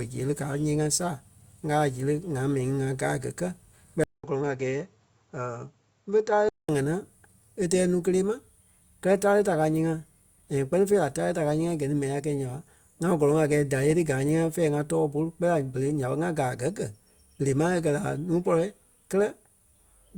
zêre káa ńyee-ŋa saa ŋ́gaa a zêre ŋa mɛni ŋí ŋaa káa gɛ kɛ̀ kpɛɛ la ŋa gɔlɔŋ a gɛɛ ḿve táre ni a ŋanaa e tɛɛ nuu kélee ma kɛ́lɛ táre ta káa ńyee-ŋa and kpɛ́ni fêi la táre ta káa ńyee-ŋa gɛ ni mɛni a kɛ̂i nya ɓa ŋa gɔlɔŋ a gɛɛ dáre ti gaa ńyee-ŋa fɛ̂ɛ ŋa too bôlu kpɛɛ la berei nya ɓé ŋa gaa gɛ́ gɛ. Berei mȧŋ e kɛ̀ la a nuu pɔlɔ kɛlɛ